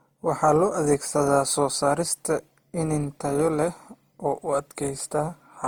Waxa loo adeegsadaa soo saarista iniin tayo leh oo u adkaysta